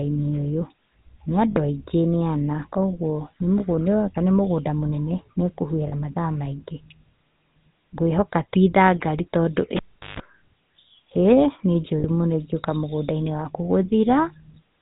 ũyũ, nĩ andũ aingĩ nĩ ana, koguo nĩ ũroneka nĩ mũgũnda mũnene, mekũhuhĩra mathaa maingĩ. Ngwĩhoka ti thangari tondũ ĩĩ nĩ njũru mũno ĩngĩũka mũgũnda-inĩ waku gũthira,